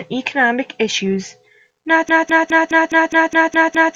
economic issues, not